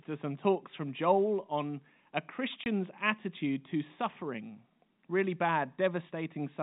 to some talks from Joel on a Christian's attitude to suffering, really bad, devastating